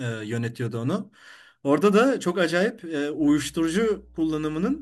e, yönetiyordu onu. Orada da çok acayip e, uyuşturucu kullanımının